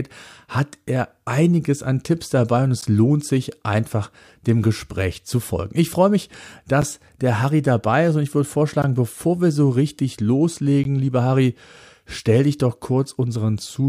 hat er einiges an Tipps dabei und es lohnt sich einfach dem Gespräch zu folgen. Ich freue mich, dass der Harry dabei ist und ich würde vorschlagen, bevor wir so richtig loslegen, lieber Harry, stell dich doch kurz unseren